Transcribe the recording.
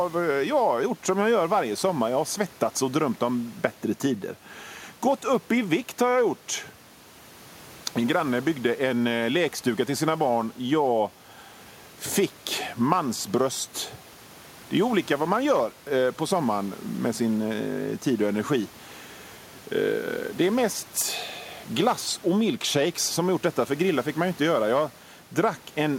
har, eh, jag har gjort som jag gör varje sommar. Jag har svettats och drömt om bättre tider. Gått upp i vikt har jag gjort. Min granne byggde en eh, lekstuga till sina barn. Jag fick mansbröst. Det är olika vad man gör eh, på sommaren med sin tid och energi. Det är mest glass och milkshakes som gjort detta, för grilla fick man ju inte göra. Jag drack en